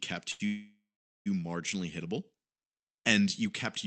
kept you marginally hittable, and you kept